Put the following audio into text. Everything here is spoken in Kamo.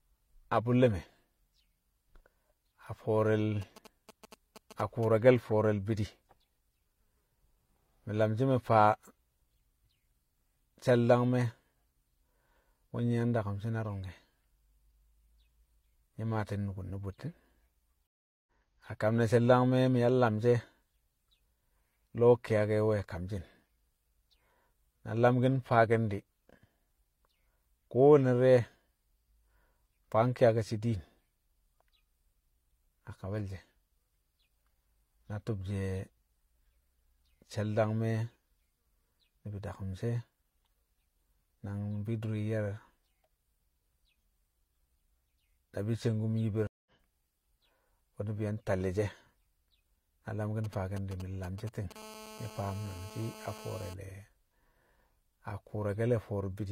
a bṵlle̱ me̱, a fo̱o̱re̱l- a kṵṵrake̱l fo̱o̱re̱l bidi, mi̱ lamshi̱ mi̱ faa she̱l- dangkme̱ wṵ yi̱ yang dakṵmshi na ru̱ngke̱, nyi̱ maati̱n nukun na bṵtti̱n. A kam ne̱ she̱l- dangme̱ mi̱ yang lamshi̱ e̱, lo̱ ki̱yake̱ we̱ kamshi̱n na lamki̱n faaki̱n di̱, kowanne ne̱ di̱re̱ faa nki̱yake̱ shi̱ diin a kabal she̱ na ti̱bshe̱ she̱l- dangme̱ ni̱bi̱ dakṵm she̱ nang bi̱ dure ye̱r, na bi̱ sangkum yibir wṵ ni̱bi̱ yang te̱lli̱ she̱, na lamki̱n mfaaki̱n di̱ mi̱ nlamshi̱ ti̱ng nyi̱ faam nangshi̱ a fo̱o̱re̱ le̱, a ku̱u̱rake̱l fo̱o̱re̱l bidi